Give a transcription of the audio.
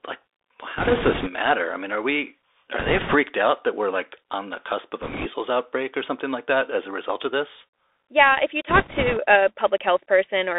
like, how does this matter? I mean, are we are they freaked out that we're like on the cusp of a measles outbreak or something like that as a result of this? Yeah, if you talk to a public health person or